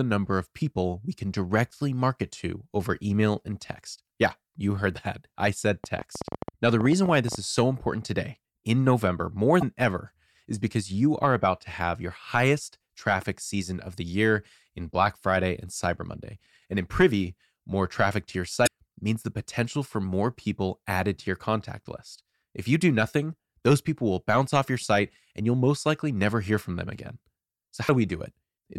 number of people we can directly market to over email and text. Yeah, you heard that. I said text. Now, the reason why this is so important today, in November, more than ever, is because you are about to have your highest traffic season of the year in Black Friday and Cyber Monday. And in Privy, more traffic to your site means the potential for more people added to your contact list. If you do nothing, those people will bounce off your site and you'll most likely never hear from them again. So, do we do it? In